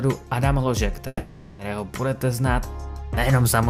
ohledu Adam Lože, kterého budete znát nejenom